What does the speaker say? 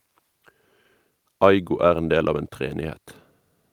Aygo er en del av en treenighet.